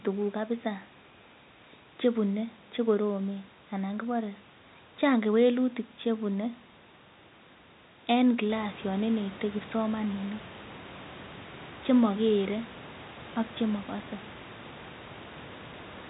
tuguk kabisa chebune chekoromen kibare akochanga kewelutik chebune en class yaninete kipsomaninik cheakere ak ak chemakase